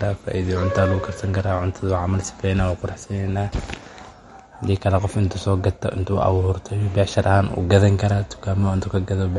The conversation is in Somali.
karaa hadi kale qof intu sogado ayu gadi karaa athiga maxu